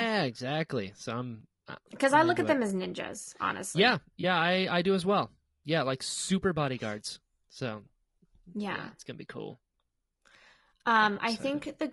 exactly. So I'm. Uh, because I look at it. them as ninjas, honestly. Yeah. Yeah. I, I do as well. Yeah. Like super bodyguards. So. Yeah. yeah it's going to be cool. Um, I think the